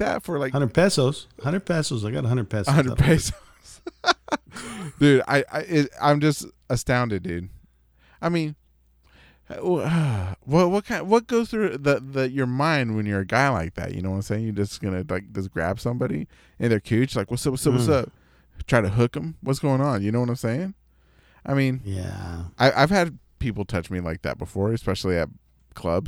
that for like hundred pesos? Hundred pesos. I got a hundred pesos. Hundred pesos. dude, I, I it, I'm just astounded, dude. I mean, uh, what what kind what goes through the, the your mind when you're a guy like that? You know what I'm saying? You're just gonna like just grab somebody in their cooch, like what's up, what's up, what's mm. up? Try to hook them. What's going on? You know what I'm saying? I mean, yeah, I, I've had people touch me like that before, especially at clubs.